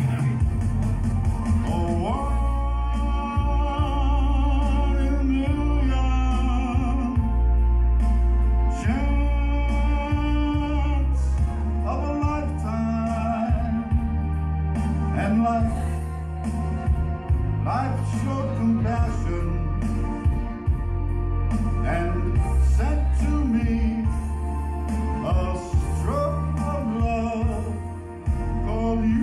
life, life's compassion.